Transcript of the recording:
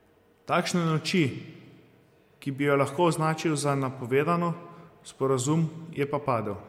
Takšne noči, ki bi jo lahko označil za napovedano, sporazum je pa padel.